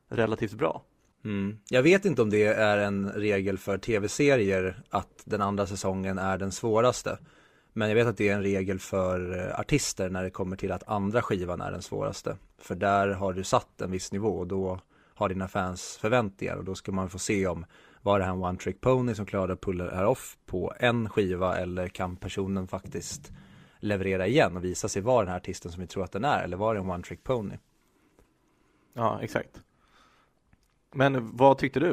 relativt bra. Mm. Jag vet inte om det är en regel för tv-serier att den andra säsongen är den svåraste. Men jag vet att det är en regel för eh, artister när det kommer till att andra skivan är den svåraste. För där har du satt en viss nivå och då har dina fans förväntningar och då ska man få se om var det här en one trick pony som klarade att pulla det här off på en skiva eller kan personen faktiskt leverera igen och visa sig vara den här artisten som vi tror att den är eller var det en one trick pony? Ja, exakt. Men vad tyckte du